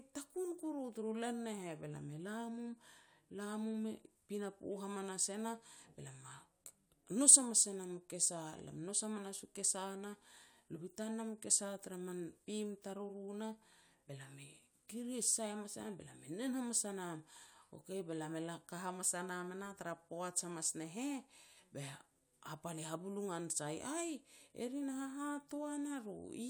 takun koru taru len ne heh, be lam e la mum la mum i pinapo hamamas e nah, be lam ma nous hamas e nam u kesa, lam nous hamas kesa nah, lu bitam nam u keso tar man peem taruru nah, be lam e guris sai hamas enam, be lam e nen hamas e nan. Okay be lam e ka hamas a nam e nah tara poaj hamas ne heh, hapal ba bulugar sair, "Aih, eri na hahatoan ro",